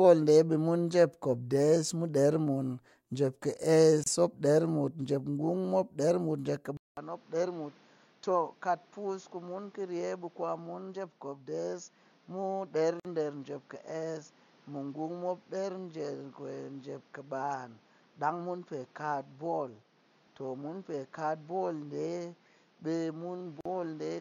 ball ɗe ɓi mun njep koɗe mu ɗer mun, njep kɨess mop ɗer mut, njep ngung mop ɗer mut, njep kaban mop ɗer mut too kat puus ku mun kɨ rye ɓe kwamun njep kopɗes mu ɗer der njep kɨess, mu ngung mop ɗer der njep kaɓan, ɗang mun pe kat ball too mun pe kat ball ɗe ɓe mun ball ɗe ɓe